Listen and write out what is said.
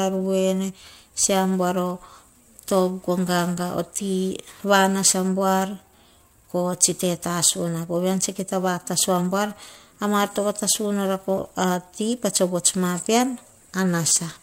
a ruene. se a ambuar oh tov, ganga ar tea va nasa buar a mar to va tasu na, po ven ven kita vatasu ambuar, a mar to va tasu a ti to vots ma pean a nasa